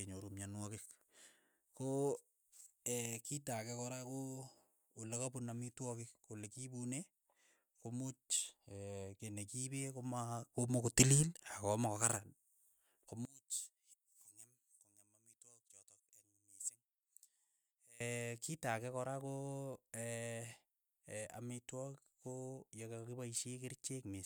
sikenyoru myanwogik, ko kito ake kora ko olakapun amitwogik, olekiipune komuch kiy ne kiipe koma komokotilil akomokokaran, ko much kong'em kong'em amitwogik chotok eng' mising, kito ake kora ko ee amitwogik ko yekakipaishe kerichek mising